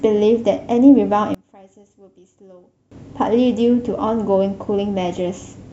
believe that any rebound in prices will be slow partly due to ongoing cooling measures